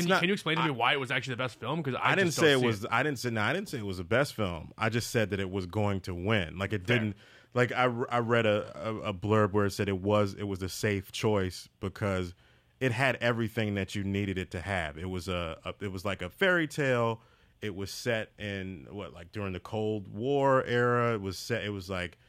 you, not- can you explain to me why it was actually the best film? Because I, I, didn't just don't say it see was. I didn't say. No, I didn't say it was the best film. I just said that it was going to win. Like it didn't. Like I, I read a, a, a blurb where it said it was it was a safe choice because it had everything that you needed it to have. It was a, a it was like a fairy tale. It was set in what like during the Cold War era. It was set. It was like